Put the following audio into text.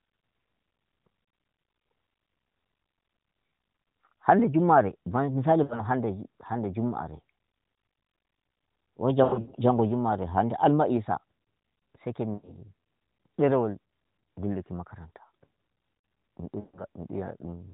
Hande jumare ba misali han- hande jim jumare, njango jum njango jumare hande almahisa, sai kemmi derewol dulluki makaranta dun don dun don wiya nga dun